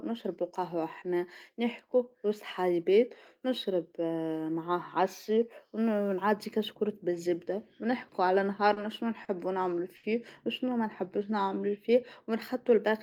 ونشرب القهوة حنا نحكو روس حليبات نشرب آآ معاه عصير ونعدي كشكورك بالزبدة ونحكو على نهارنا شنو نحبو نعملو فيه وشنو ما نحبوش نعملو فيه ونخطوا لباقية